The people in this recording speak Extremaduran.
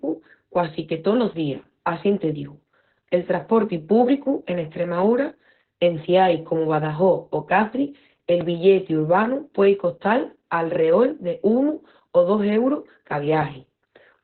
quasi que tolos días, assín te digu. El trasporti púbricu en Estremaúra, en ciais comu Badajó o Caçris, el billeti urbanu puei costal alreol de unu o dos eurus ca viagi.